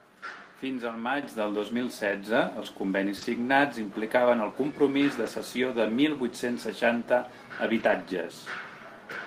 Fins al maig del dos mil setze, els convenis signats implicaven el compromís de cessió de mil vuit-cents seixanta habitatges.